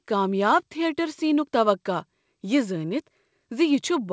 کامیاب تھیٹر سینک توقع یہ زٲنتھ ز یہ چھ